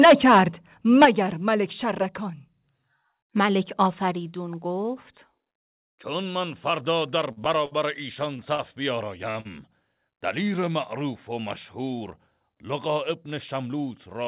نکرد مگر ملک شرکان ملک آفریدون گفت چون من فردا در برابر ایشان صف بیارایم دلیر معروف و مشهور لقا ابن شملوت را